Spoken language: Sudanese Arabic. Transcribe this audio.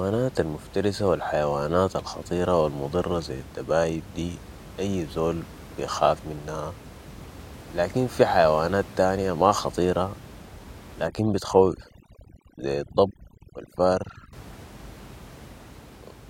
المفترسة و الحيوانات الخطيرة و المضررة ذي الدبايب ، دي اي زول بخاف منها لكن في حيوانات تانية ما خطيرة لكن بتخوف ذي الضب و الفار